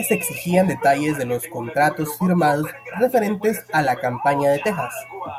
se exigían detalles de los contratos firmados referentes a la campaña de Texas.